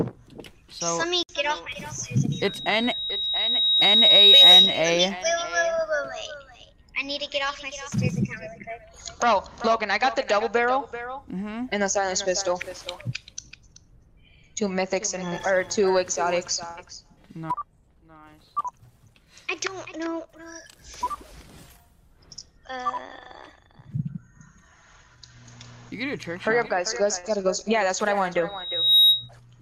So. Let me get off my It's N. It's N. N A N A. Wait, wait, wait, wait, wait, wait. I need to get off my sister's account really quick. Bro, Logan, I got the double barrel, mm-hmm. and the silenced pistol. pistol. Two mythics and or two exotics. No. Nice. I don't know. Uh. You can do a trick Hurry up, guys. You guys gotta go. Yeah, that's what I want to do.